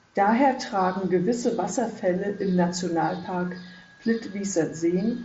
Daher tragen gewisse Wasserfälle im Nationalpark Plitvicer Seen